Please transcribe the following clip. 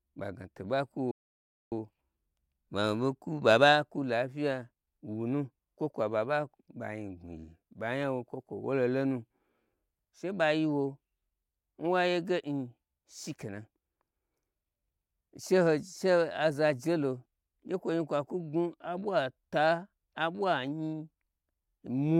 nge gye ɓaye owo nyi gnwulo sanu nn ɓa kwulo agna to wo kwuwo aje bwa bayi ɓe aɓwa wyilo oje ɓwa bayi ɓe ɓagna to ɓa kwu wo ɓa ɓokwu ɓaɓa kwu laifiya wu nu kwo kwa ɓaɓa yiɓa nyi gnwu ɓa nya wo kwo kwo wolo lonu she ɓa yiwo nwayege n shi ke nan she ho she aza jelo gye kwo zhni kwa kwu gnwu aɓwa ta aɓwa nyi mwu